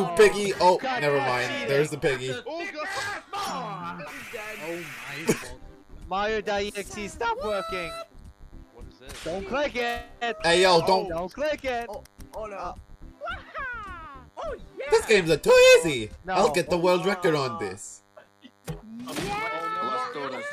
oh, piggy. Oh, God, never mind. There's the piggy. The oh God. Oh my. Mario.exe, stop working. What is this? Don't click it. Hey yo, don't. Oh, don't click it. Oh, oh no. Oh, oh yeah. This game's a too easy. No. I'll get the world record on oh. this. Yeah. Oh,